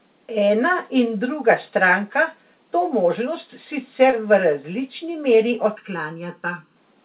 Ena in druga stranka to možnost, sicer v različni meri, odklanjata.